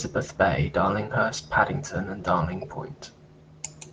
Elizabeth Bay, Darlinghurst, Paddington, and Darling Point.